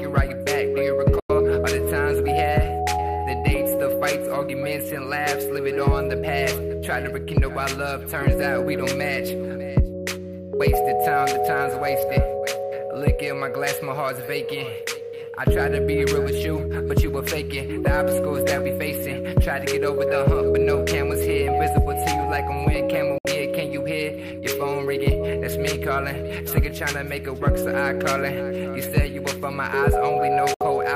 you right back. Do you recall all the times we had? The dates, the fights, arguments, and laughs. Live it on the past. Try to rekindle our love, turns out we don't match. Wasted time, the time's wasted. Look in my glass, my heart's vacant. I try to be real with you, but you were faking. The obstacles that we facing. Try to get over the hump, but no cameras here. calling. Sick of trying to make it work, so I calling. You said you were for my eyes only, no cold